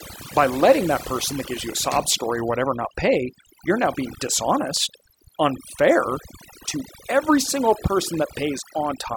By letting that person that gives you a sob story or whatever not pay, you're now being dishonest, unfair to every single person that pays on time.